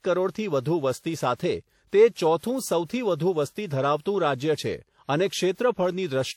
કરોડથી વધુ વસ્તી સાથે, તે ચોથું સૌથી વધુ વસ્તી ધરાવતું રાજ્ય છે અને ક્ષેત્રફળની